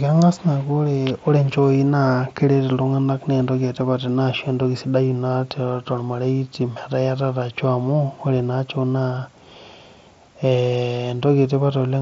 keng'as naa aaku ore inchooi naa keret iltung'anak naa entoki etipat ina tiatua ormarei metaa iyatata choo amu ore naa choo naa entoki etipat oleng